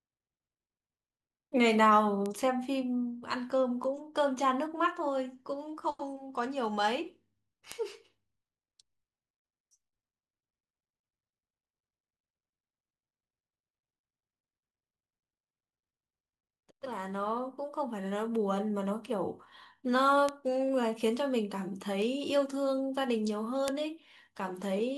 Ngày nào xem phim ăn cơm cũng cơm chan nước mắt thôi, cũng không có nhiều mấy. tức là nó cũng không phải là nó buồn mà nó kiểu nó cũng là khiến cho mình cảm thấy yêu thương gia đình nhiều hơn ấy cảm thấy